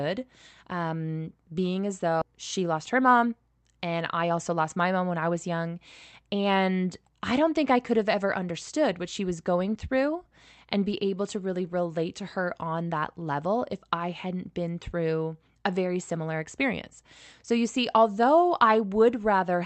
could, um, being as though she lost her mom and I also lost my mom when I was young. And I don't think I could have ever understood what she was going through and be able to really relate to her on that level if I hadn't been through a very similar experience. So you see, although I would rather